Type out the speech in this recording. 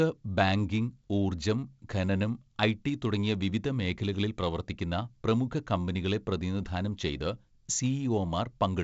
Banking, ഊർജം, ഖനനം, IT തുടങ്ങിയ വിവിധ മേഖലകളിൽ പ്രവർത്തിക്കുന്ന പ്രമുഖ കമ്പനികളെ പ്രതിനിധാനം ചെയ്ത് സിഇഒമാർ പങ്കെടുത്തു.